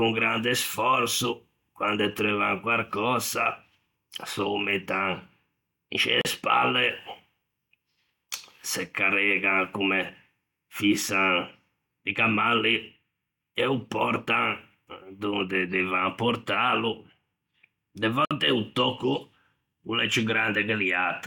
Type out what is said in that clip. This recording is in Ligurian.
con grande sfòrso, quande treuvan quarcösa, se ô mettan in scê spalle, se carregan comme fïsan di camalli, e ô pòrtan donde devan portâlo, de vòtte o tòcco o l'é ciù grande che liatre...